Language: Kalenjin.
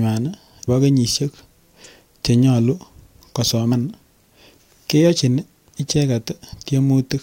nepo kenyishek che nyalu kosoman koyache kikachi icheget tiemutik.